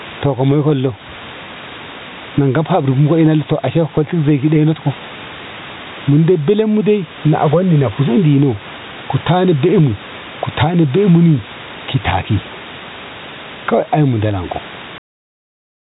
To ko moiko lolo mu gaf habri mu koi ka kwalshi zei ka ɗonit ko mu dem belem mu dai naagon ni na fuzon dino ku tana de mu ku tana de mun ki taki ai mu dalan ko